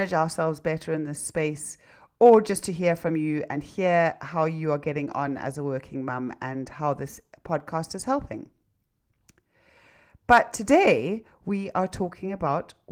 ourselves better in this space or just to hear from you and hear how you are getting on as a working mum and how this podcast is helping. But today we are talking about